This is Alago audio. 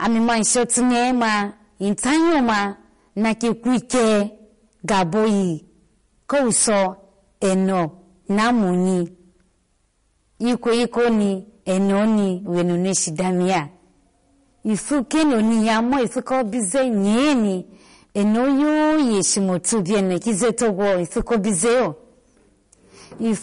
ami ma ishotunehe ma itahiyoma na kikweikye gaboyi kowuse eno na amuni ikweyi koni eno ni weno neshi dami ya ipu keno ni yama ipu kobize nye ni eno oyeye shomotu biyo eno kizi togwo ipu kobizw yo ipu